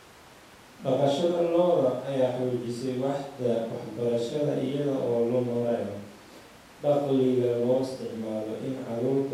Dhaqashada lo'da lo'da ayaa xoojisay waaxda waxbarashada iyada oo loo marayo dakhliga loo isticmaalo in carruurta